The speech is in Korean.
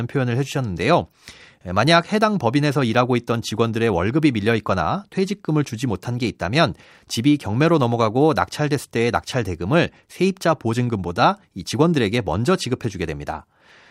표현을 해주셨는데요. 예, 만약 해당 법인에서 일하고 있던 직원들의 월급이 밀려 있거나 퇴직금을 주지 못한 게 있다면 집이 경매로 넘어가고 낙찰됐을 때의 낙찰 대금을 세입자 보증금보다 이 직원들에게 먼저 지급해 주게 됩니다.